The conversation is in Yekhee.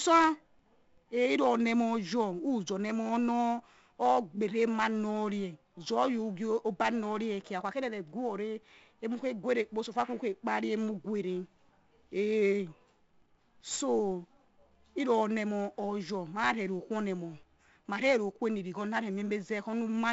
utsor eh hi ro ri oni emoyor uzi orii emo yor or gbera emonanore zoyo ugie eba nor re kwa ukha kherere guwane emukhe guerekpo sufer ukhei guore ye khu khe kpa re emughere hei so irohoni emoh or your ma re ro khu oni emoh ma re ro khu oni emoh ma re ro khu emi righo na remibeh meh zeh oni uma